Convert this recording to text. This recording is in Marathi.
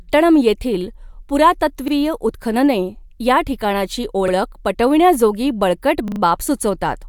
पट्टणम येथील पुरातत्वीय उत्खनने या ठिकाणाची ओळख पटविण्याजोगी बळकट बाब सुचवतात.